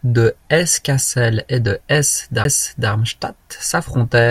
de Hesse-Cassel et de Hesse-Darmstadt s'affrontèrent